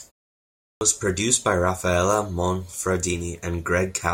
was produced by Rafaela Monfradini and Greg